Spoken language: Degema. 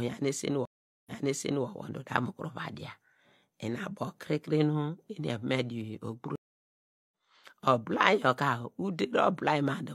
uyan esen wor wor dor udamu kuru va dia, ina abo kiri kiri nu eni eva me di ogburo oblainy yor ka uder oblainy ma dor